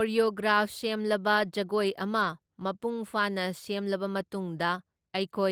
choreograph ꯁꯦꯝꯂꯒ ꯖꯒꯣꯏ ꯑꯃ ꯃꯄꯨꯡ ꯐꯥꯅ ꯁꯦꯝꯂꯕ ꯃꯇꯨꯡꯗ ꯑꯩꯈꯣꯏ